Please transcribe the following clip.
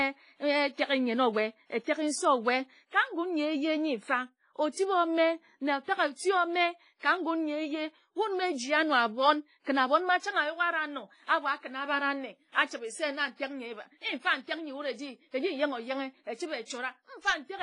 etek nyem owe etek nsor owe ka ngun nyi eje nyi mfa otip eme na otak eti ome ka ngun nyi eje wud mba eji anor abon kin abon ma chang ayuk wud anor abor akin abara anne achibe se na ntok nyi eba yin mfa ntek nyi eji eji jene ojene echibe echora mfa ntek